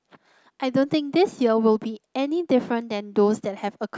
I don't think this year will be any different than those that have occurred